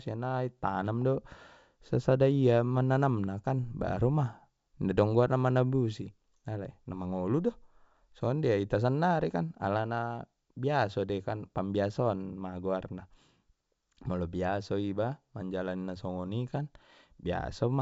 sian aha tanam do sasada ia mananam na kan baru ma inda dong guarna manabusi ale na mangolu do son dia ita sannari alana biaso dei kan pambiasoan ma goarna molo biaso iba manajalni na songoni kan biaso ma